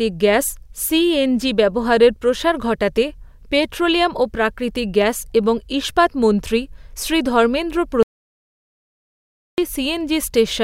gas, CNG ব্যবহারের প্রসার ঘটাতে, পেট্রোলিয়াম ও প্রাকৃতিক গ্যাস এবং ইস্পাত মন্ত্রী শ্রী ধর্মেন্দ্র প্রধান সিএনজি স্টেশন,